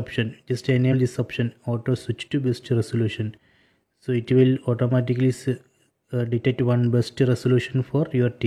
option just enable this option auto switch to best resolution so it will automatically uh, detect one best resolution for your